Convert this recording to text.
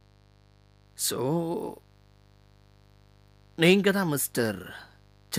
so நீங்கள் தான் mister